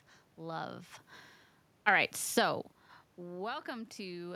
love. All right. So, welcome to